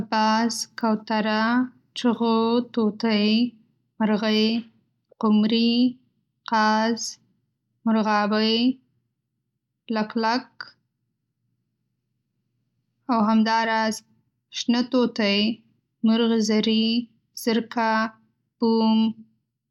باز، کوتره، چغو، توتی، مرغۍ، قمري، قاز، مرغابی، لک لک، او هدهد. همداراز، شنه توتی، مرغ زری، زرکه، بوم،